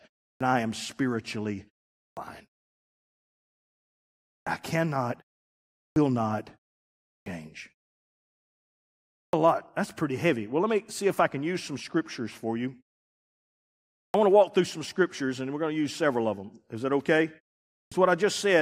I am spiritually blind, I cannot, will not change. Well, a lot. That's pretty heavy. Well, let me see if I can use some scriptures for you. I want to walk through some scriptures, and we're going to use several of them. Is that okay? Because what I just said